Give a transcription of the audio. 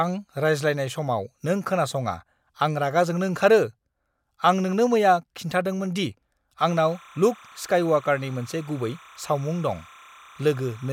आं रायज्लायनाय समाव नों खोनासङा आं रागा जोंनो ओंखारो! आं नोंनो मैया खिन्थादोंमोन दि आंनाव ल्युक स्काइवाकारनि मोनसे गुबै सावमुं दं। (लोगो